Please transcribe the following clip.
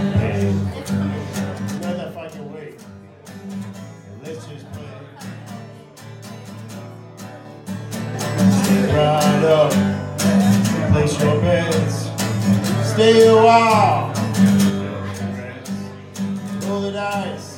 pain. not that fucking can wait, let's just play. stay a while. Roll the dice.